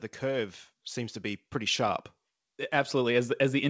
the curve seems to be pretty sharp. Absolutely. As as the